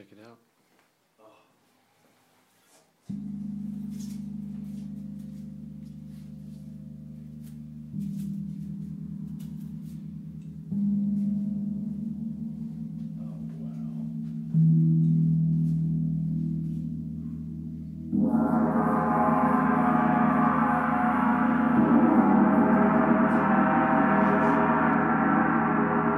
it out. Oh, wow.